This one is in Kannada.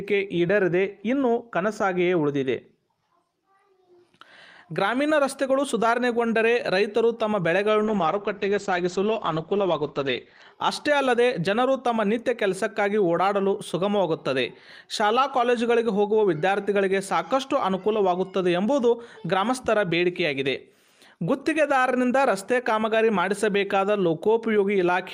ಈಡೇರದೆ ಇನ್ನೂ ಕನಸಾಗಿಯೇ ಉಳಿದಿದೆ ಗ್ರಾಮೀಣ ರಸ್ತೆಗಳು ಸುಧಾರಣೆಗೊಂಡರೆ ರೈತರು ತಮ್ಮ ಬೆಳೆಗಳನ್ನು ಮಾರುಕಟ್ಟೆಗೆ ಸಾಗಿಸಲು ಅನುಕೂಲವಾಗುತ್ತದೆ ಅಷ್ಟೇ ಅಲ್ಲದೆ ಜನರು ತಮ್ಮ ನಿತ್ಯ ಕೆಲಸಕ್ಕಾಗಿ ಓಡಾಡಲು ಸುಗಮವಾಗುತ್ತದೆ ಶಾಲಾ ಕಾಲೇಜುಗಳಿಗೆ ಹೋಗುವ ವಿದ್ಯಾರ್ಥಿಗಳಿಗೆ ಸಾಕಷ್ಟು ಅನುಕೂಲವಾಗುತ್ತದೆ ಎಂಬುದು ಗ್ರಾಮಸ್ಥರ ಬೇಡಿಕೆಯಾಗಿದೆ ಗುತ್ತಿಗೆದಾರನಿಂದ ರಸ್ತೆ ಕಾಮಗಾರಿ ಮಾಡಿಸಬೇಕಾದ ಲೋಕೋಪಯೋಗಿ ಇಲಾಖೆ